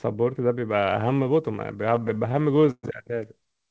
والسبورت ده بيبقى اهم بوتوم بيبقى بيبقى اهم جزء اساسا